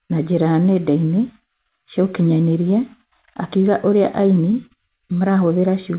na njĩra nendainĩ cia ũkinyanĩria akĩuga ũrĩa aini marahũthĩra ciugo